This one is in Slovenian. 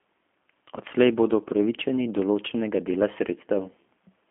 Odslej bodo upravičeni določenega dela sredstev.